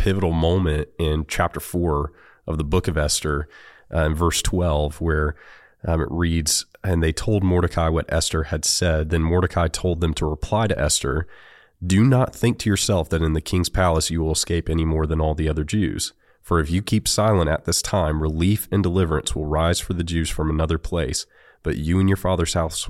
pivotal moment in chapter four of the book of Esther, uh, in verse 12, where um, it reads, And they told Mordecai what Esther had said. Then Mordecai told them to reply to Esther, Do not think to yourself that in the king's palace you will escape any more than all the other Jews. For if you keep silent at this time, relief and deliverance will rise for the Jews from another place, but you and your father's house